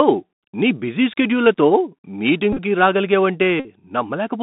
నీ బిజీ స్కెడ్యూల్లతో మీటింగ్కి రాగలిగావంటే నమ్మలేకపోతున్నాను!